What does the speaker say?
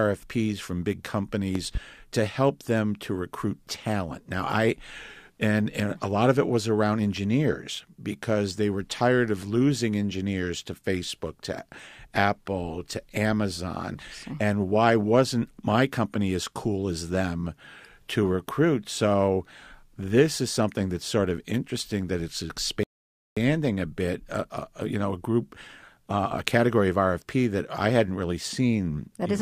RFPs from big companies to help them to recruit talent. Now, I and, and a lot of it was around engineers because they were tired of losing engineers to Facebook, to Apple, to Amazon. And why wasn't my company as cool as them to recruit? So this is something that's sort of interesting that it's expanding a bit, uh, uh, uh you know, a group. Uh, a category of RFP that I hadn't really seen. That is know,